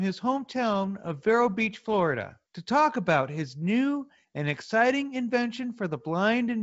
his hometown of Vero Beach, Florida, to talk about his new and exciting invention for the blind and